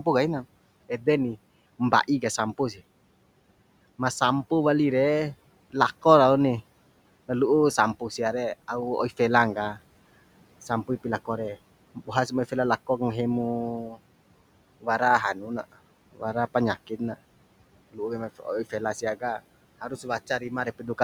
kaina ede ni mba'i ka sampusih ma sampu wali re lako rau ni na lu'u sampu sia re au oi felan ka sampu ipi lako re bohas ma oi fela lako ka nggahi mu wara hanu na wara panyakit na lu'u kaim oi fela sia ka harus waca rima re pidu